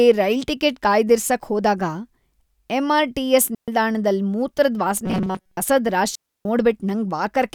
rail ticket ಕಾಯ್ದಿರಿಸಕ್ ಹೋದಾಗ MRTS ನಿಲ್ದಾಣದಲ್ ಮೂತ್ರದ್ ವಾಸ್ನೆ ಮತ್ ಕಸದ್ ರಾಶಿನ್ ನೋಡ್ಬಿಟ್ ನಂಗ್ ವಾಕರಿಕೆ